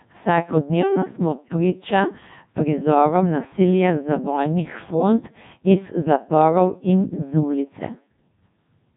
Vsakodnevno smo priča prizorom nasilja z vojnih front, iz zaporov in z ulice.